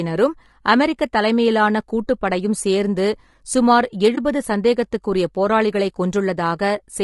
படையினரும் அமெரிக்கத் தலைமையிலான கூட்டுப்படையும் சேர்ந்து சுமார் எழுபது சந்தேகத்துக்குரிய போராளிகளைக் கொன்றுள்ளதாக